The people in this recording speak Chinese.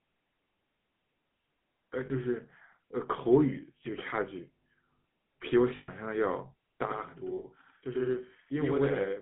呃，就是呃口语这个差距，比我想象的要大很多。就是因为我在